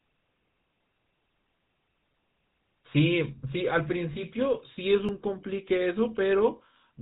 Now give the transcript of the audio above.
Sí, sí, al principio sí es un complique eso, pero